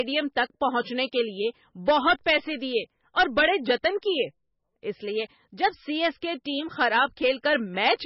تک پہنچنے کے لیے بہت پیسے دیے اور بڑے جتن کیے، اس لیے جب سی ایس کے ٹیم خراب کھیل کر میچ